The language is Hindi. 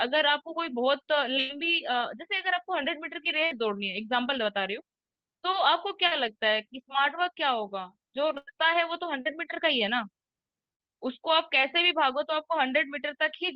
अगर आपको कोई बहुत अ, लंबी अ, जैसे अगर आपको हंड्रेड मीटर की रेस दौड़नी है एग्जाम्पल बता रही हूँ तो आपको क्या लगता है कि स्मार्ट वर्क क्या होगा जो रास्ता है वो तो हंड्रेड मीटर का ही है ना उसको आप कैसे भी भागो तो आपको हंड्रेड मीटर तक ही